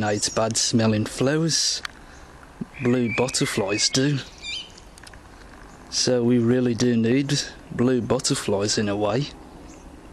bad smelling flowers. Blue bottle flies do. So we really do need blue bottle flies in a way.